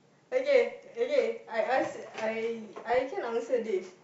okay okay I ask I I actually answer this